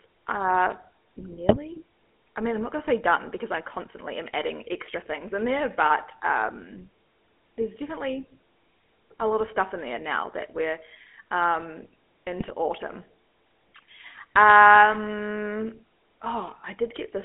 uh, nearly I mean, I'm not going to say done because I constantly am adding extra things in there, but um, there's definitely a lot of stuff in there now that we're um, into autumn. Um, oh, I did get this